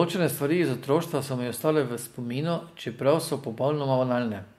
Določene stvari iz otroštva so mi ostale v spominu, čeprav so popolnoma banalne.